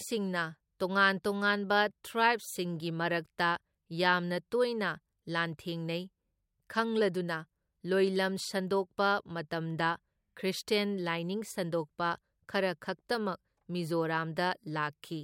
ꯃꯤꯁꯤꯡꯅ ꯇꯣꯉꯥꯟ ꯇꯣꯉꯥꯟꯕ ꯇ꯭ꯔꯥꯕꯁꯤꯡꯒꯤ ꯃꯔꯛꯇ ꯌꯥꯝꯅ ꯇꯣꯏꯅ ꯂꯥꯟꯊꯦꯡꯅꯩ ꯈꯪꯂꯗꯨꯅ ꯂꯣꯏꯂꯝ ꯁꯟꯗꯣꯛꯄ ꯃꯇꯝꯗ ꯈ꯭ꯔꯤꯁꯇ꯭ꯌꯥꯟ ꯂꯥꯏꯅꯤꯡ ꯁꯟꯗꯣꯛꯄ ꯈꯔꯈꯛꯇꯃꯛ ꯃꯤꯖꯣꯔꯥꯝꯗ ꯂꯥꯛꯈꯤ꯫